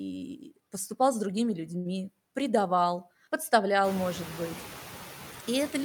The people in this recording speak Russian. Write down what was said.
и поступал с другими людьми, предавал, подставлял, может быть. И это